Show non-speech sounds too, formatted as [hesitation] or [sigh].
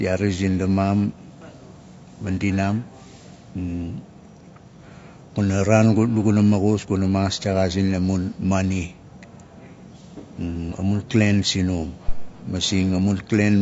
yaari alaxa zin ndamaanm man ndinaam [hesitation] kuna raan a du guna maxus guna maas lexaazing a mun maani [hesitation] a mun klen sinum masing a mun klen